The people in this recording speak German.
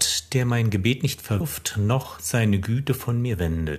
der mein Gebet nicht verwirft, noch seine Güte von mir wendet.